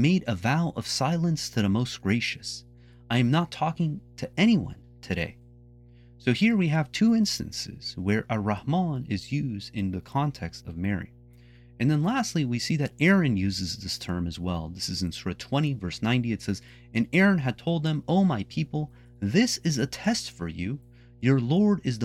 made a vow of silence to the most gracious. I am not talking to anyone today. So here we have two instances where Ar Rahman is used in the context of Mary. And then lastly, we see that Aaron uses this term as well. This is in Surah 20, verse 90. It says, And Aaron had told them, O my people, this is a test for you. Your Lord is the